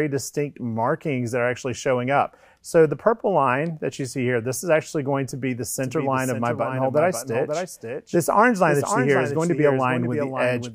distinct markings that are actually showing up. So the purple line that you see here, this is actually going to be the center line of my buttonhole that I stitch. This orange line that you see here is going to be aligned with the edge